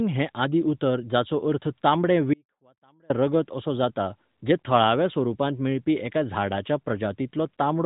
हें आदि उतर जाचो अर्थ तांबडें रगत असो जाता, जें थळाव्या स्वरुपांत मेळपी एका झाडाच्या प्रजातींतलो तांबडो